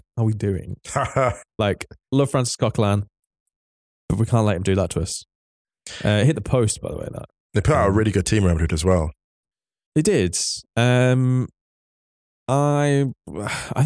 are we doing?" like, love Francis Coquelin, but we can't let him do that to us. Uh, hit the post, by the way. That they put out a um, really good team around it as well. They did. Um, I I